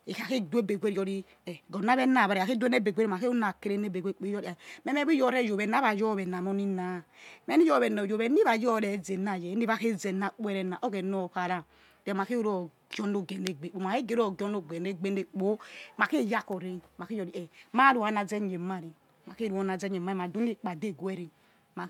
ejhakhe du egbe guwere he your ri hei gi ona wanawa ekhakhe do oni ebe guere he runa kere enebewe kpo iyori eh efe ni meh your re your owena ha ra your wa nq mq omina meh ni your we not oya owena irayoreze ena yeh eni wa khe zenakpo erena oghena okhara than ma khe ruro ghie oni ogie nekbe ma kha khe ruru gie negbe kpo ma du ikpade guere ma